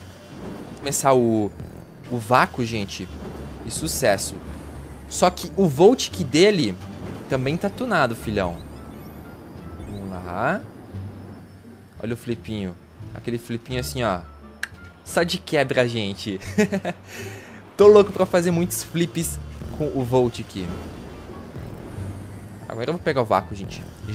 começar o, o vácuo, gente. E sucesso. Só que o Voltic dele também tá tunado, filhão. Vamos lá. Olha o flipinho. Aquele flipinho assim, ó. Só de quebra, gente. Tô louco pra fazer muitos flips com o Voltic. Agora eu vou pegar o vácuo, gente.